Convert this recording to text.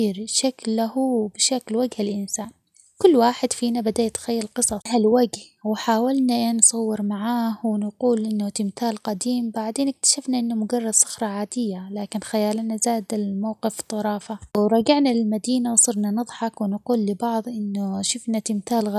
شكله شكل وجه الإنسان ،كل واحد فينا بدا يتخيل -قص- هالوجه وحاولنا نصور معاه، ونقول إنه تمثال قديم بعدين اكتشفنا إنه مجرد صخرة عادية، لكن خيالنا زاد الموقف طرافه، ورجعنا للمدينة وصرنا نضحك ونقول لبعض إنه شفنا تمثال